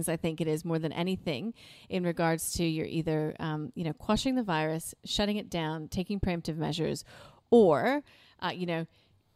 I think it is more than anything, in regards to you're either, um, you know, quashing the virus, shutting it down, taking preemptive measures, or, uh, you know,